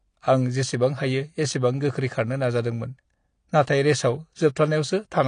आं जेसेबां हायो एसेबां गोख्रै खारनो नाजादोंमोन, नाथाय रेसाव जोबथायावसो